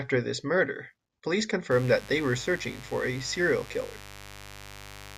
After this murder police confirmed that they were searching for a serial killer.